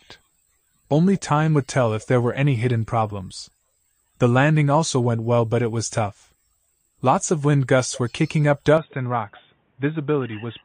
Only time would tell if there were any hidden problems. The landing also went well but it was tough. Lots of wind gusts were kicking up dust and rocks, Visibility was